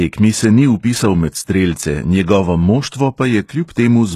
tekmi se ni vpisal med strelce, njegovo moštvo pa je kljub temu